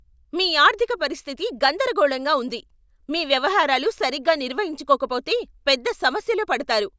మీ ఆర్థిక పరిస్థితి గందరగోళంగా ఉంది! మీ వ్యవహారాలు సరిగ్గా నిర్వహించుకోకపోతే పెద్ద సమస్యలో పడతారు.